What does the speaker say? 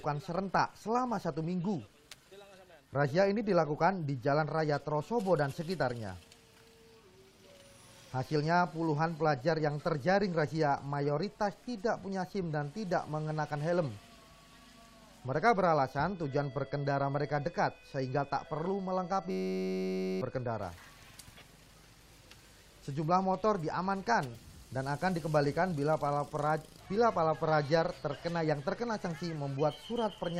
serentak selama satu minggu. Razia ini dilakukan di Jalan Raya Trosobo dan sekitarnya. Hasilnya puluhan pelajar yang terjaring razia mayoritas tidak punya SIM dan tidak mengenakan helm. Mereka beralasan tujuan berkendara mereka dekat sehingga tak perlu melengkapi berkendara. Sejumlah motor diamankan dan akan dikembalikan bila para peraj bila para pelajar terkena yang terkena sanksi membuat surat